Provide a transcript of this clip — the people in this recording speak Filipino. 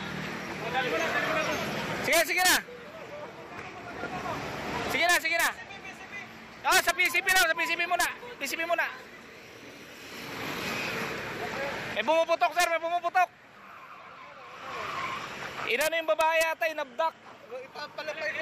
Sige, sige na. Sige na, sige na. Ah, oh, sa PCP lang, sa PCP muna. PCP muna. May bumuputok, sir, may bumuputok. Ina na yung babae yata, inabdak. Ipapalapay,